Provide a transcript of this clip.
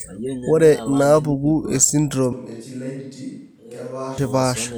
Ore inaapuku esindirom eChilaiditi kepaashipaasha.